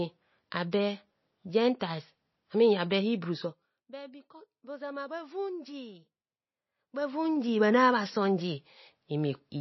abe gentais amin abe hebruso bur bkos ozama bhavum ji bhavum ji bhana bhason ji imi